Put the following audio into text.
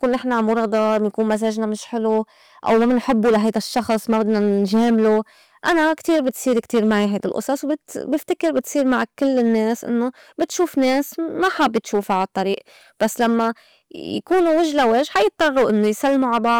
نحن مُرضى، من كون مزاجنا مش حلو، أو ما منحبّو لا هيدا الشّخص ما بدنا نجامله، أنا كتير بتصير كتير معي هيدي الأصص وبت- بفتكر بتصير مع كل النّاس إنّو بتشوف ناس ما حابّي تشوفا عال طّريق، بس لمّا يكونوا وج لا وج حا يضطروا إنّو يسلموا عا بعض